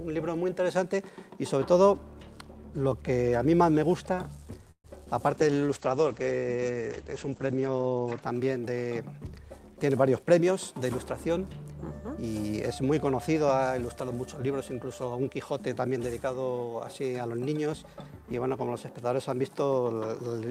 libro muy interesante y sobre todo lo que a mí más me gusta, aparte del ilustrador, que es un premio también de... tiene varios premios de ilustración, y es muy conocido, ha ilustrado muchos libros, incluso un Quijote también dedicado así a los niños. Y bueno, como los espectadores han visto,